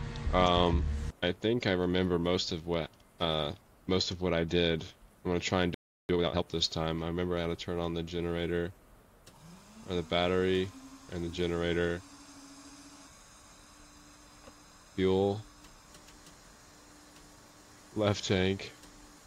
Um, I think I remember most of what uh, most of what I did. I'm gonna try and do it without help this time. I remember how to turn on the generator, or the battery, and the generator. Fuel left tank.